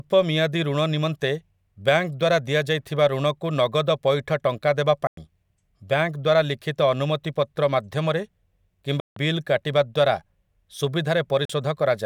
ସ୍ୱଳ୍ପ ମିଆଦି ଋଣ ନିମନ୍ତେ ବ୍ୟାଙ୍କଦ୍ୱାରା ଦିଆଯାଇଥିବା ଋଣକୁ ନଗଦ ପଇଠ ଟଙ୍କାଦେବା ବ୍ୟାଙ୍କ ଦ୍ୱାରା ଲିଖିତ ଅନୁମତି ପତ୍ର ମାଧ୍ୟମରେ କିମ୍ବା ବିଲ୍ କାଟିବା ଦ୍ୱାରା ସୁବିଧାରେ ପରିଶୋଧ କରାଯାଏ